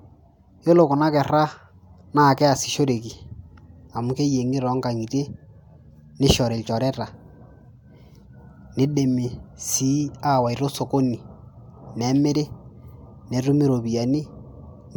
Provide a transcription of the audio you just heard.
yiolo kuna kerra naa keasishoreki amu keyieng'i tonkang'itie nishori ilchoreta nidimi sii awaita osokoni nemiri netumi iropiyiani